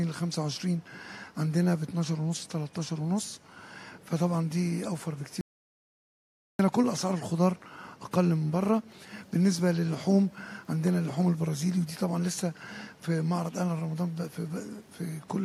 ل 25 عندنا ب 12 ونص 13 ونص فطبعا دي أوفر بكتير عندنا كل أسعار الخضار أقل من بره بالنسبه للحوم عندنا اللحوم البرازيلي ودي طبعا لسه في معرض انا رمضان في, في كل